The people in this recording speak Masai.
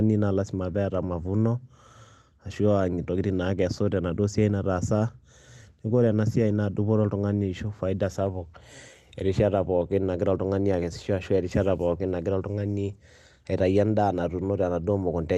naa lazima pee eeta mavuno ashu aa ntokitin naakesu tenaduo siai nataasa. Neeku ore ena siai naa dupoto oltung'ani ashu faida sapuk erishata pookin nagira oltung'ani akesisho ashu erishata pookin nagira oltung'ani aitayu endaa natuuno tenaduo mukunda